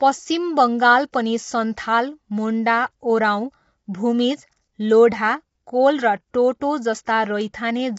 पश्चिम बङ्गाल पनि सन्थाल, मुन्डा, ओराव, भूमिज, लोढा, कोल र टोटो जस्ता रैथाने